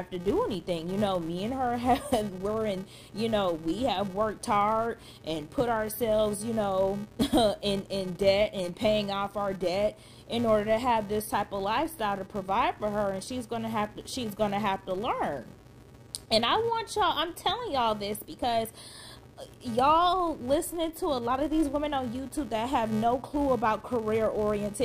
to do anything you know me and her have we're in you know we have worked hard and put ourselves you know in in debt and paying off our debt in order to have this type of lifestyle to provide for her and she's gonna have to she's gonna have to learn and i want y'all i'm telling y'all this because y'all listening to a lot of these women on YouTube that have no clue about career oriented